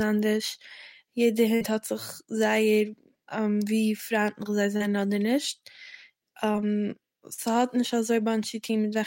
אנדערש יעדער הונט האט זיך זייער ווי פריינטליך זיי זענען אדער נישט ס'האט נישט אזוי באנטש צו טוהן וועכע